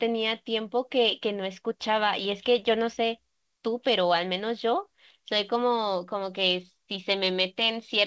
tenía tiempo que, que no escuchaba. Y es que yo no sé tú, pero al menos yo soy como, como que si se me meten